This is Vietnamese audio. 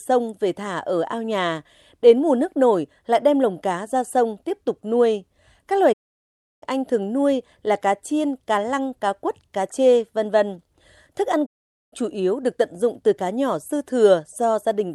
sông về thả ở ao nhà. Đến mùa nước nổi lại đem lồng cá ra sông tiếp tục nuôi. Các loài anh thường nuôi là cá chiên, cá lăng, cá quất, cá chê, vân vân. Thức ăn chủ yếu được tận dụng từ cá nhỏ dư thừa do gia đình